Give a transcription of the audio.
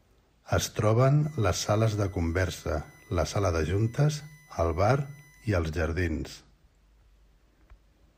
Es troben les sales de conversa, la sala de juntes, el bar i els jardins.